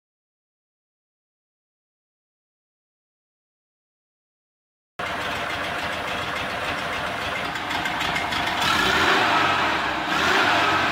was